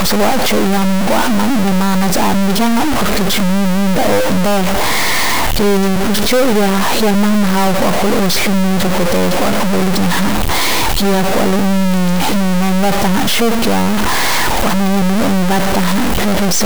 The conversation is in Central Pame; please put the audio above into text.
sukua chu ya ni kua buma natsam likia'jat por ke chunji nji nda'ut nde y pus chu ya ya ma majau kua kul'us lumei re kute kua kupu likia'jat y ya kua lu'ui ne ne ne ndataját xut ya kua napu ne lu'ui bataját pero se